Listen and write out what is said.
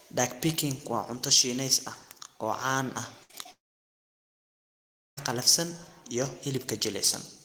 Duck Peking waa cunto Shiineys ah oo caan ah qallafsan iyo hilibka jilicsan.